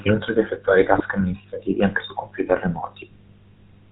inoltre di effettuare task amministrativi anche su computer remoti.